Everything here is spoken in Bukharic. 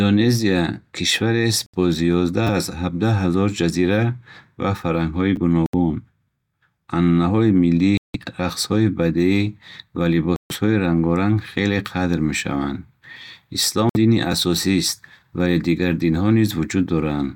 Индонезия кишварест бо зиёда аз ҳабдаҳ ҳазор ҷазира ва фарҳангҳои гуногун. Анъанаҳои маҳаллӣ, рақсҳои бадеӣ ва либосҳои рангоранг хеле қадр мешаванд. Ислом дини асосист, вале дигар динҳо низ вуҷуд доранд.